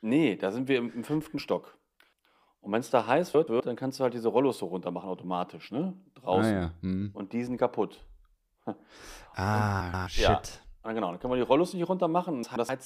Nee, da sind wir im, im fünften Stock. Und wenn es da heiß wird, dann kannst du halt diese Rollos so runter machen, automatisch, ne? Draußen. Ah, ja. hm. Und die sind kaputt. ah, und, shit. Ja. Ah, genau, dann können wir die Rollos nicht runter machen und das heizt